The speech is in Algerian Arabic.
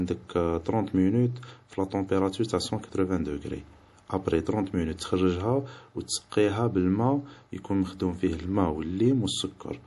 عندك طرونت مينوت في لاتومبيراتور تاع سون كاتروفان دوقري ابري طرونت مينوت تخرجها و تسقيها بالماء يكون مخدوم فيه الماء و الليم و السكر